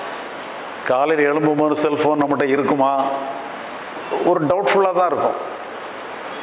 காலையில் போது செல்ஃபோன் நம்மகிட்ட இருக்குமா ஒரு டவுட்ஃபுல்லாக தான் இருக்கும்